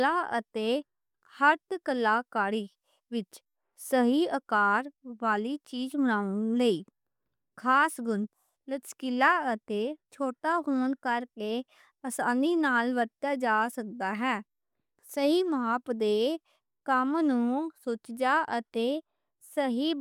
اتے ہاتھ کلاکاری وچ صحیح اکّار والی چیز ملاؤن لئی۔ خاص گُن کومل اتے چھوٹا ہون کرکے آسانی نال ورتیا جا سکدا ہے۔ صحیح ماپ دے کمّاں نوں سچجا اتے صحیح